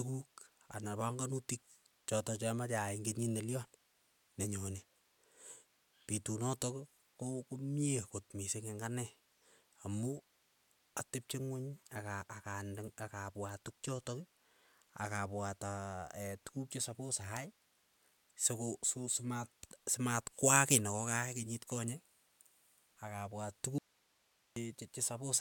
tugug anan banganutik chok chomechee aay eng genyit notok nenyone. betuut notok hii gomyei kabsa ing anee amuu atebche nywony akande agabwat tukchotog agabwat tugut che suppose ayy simatwaak giiy niegogaak genyit konye agabwat tuguk che suppose